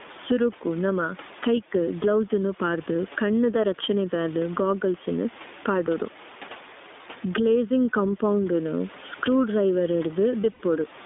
സുരുക്കു നമാ കൈക്കു ഗ്ലോവ്സുന്നു പാര്ദു കണ്ണുത രക്ഷണെ വേര്ദു ഗോഗള്സുന്നു പാഡുഡു। ഗ്ലേജിം കംപാംഡുന്നു സ്ക്രൂ ഡ്രൈവര് ഇഡുതു ദിപ്പൊഡു।